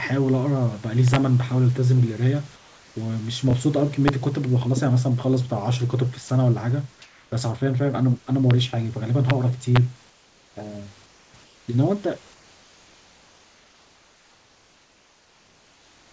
بحاول اقرا بقالي زمن بحاول التزم بالقرايه ومش مبسوط قوي بكميه الكتب اللي بخلصها يعني مثلا بخلص بتاع 10 كتب في السنه ولا حاجه بس حرفيا فاهم انا انا ما وريش حاجه فغالبا هقرا كتير آه لان هو انت